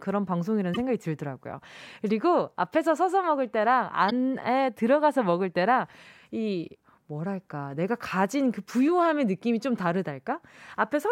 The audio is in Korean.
그런 방송이라는 생각이 들더라고요. 그리고 앞에서 서서 먹을 때랑 안에 들어가서 먹을 때랑 이 뭐랄까 내가 가진 그 부유함의 느낌이 좀 다르달까? 앞에